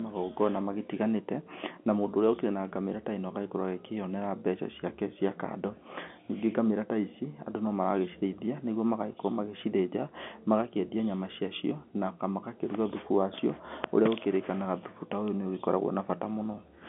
magongona magĩtiganĩte, na mũndũ ũrĩa ũkire na ngamĩra teno agakorwo akĩyonera mbeca ciake cia kando, ningĩ ngamĩra taici andũ no maragĩciraithia nĩguo magagĩkorwo magĩcithĩnja magakĩendia nyama cia cio, na magakĩrũga thũbũ wacio, ũrĩa ũkĩrĩkanaga thũbũ ta ũyũ nĩ ũkoragwo na bata mũno.